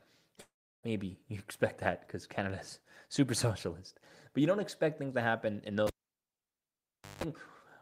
maybe you expect that because Canada's super socialist. But you don't expect things to happen in those something